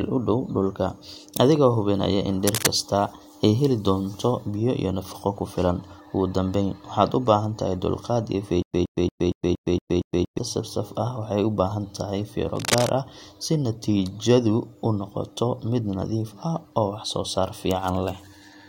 u dhow dhulka, adigoo hubinaya in dhir kastaa ay heli doonto biyo iyo nafaqo ku filan. Ugu dambeyn, waxaad u baahan tahay dulqaad iyo saf-saf ah waxay u baahan tahay fiiro gaar ah si natiijadu u noqoto mid nadiif ah oo wax-soo-saar fiican leh.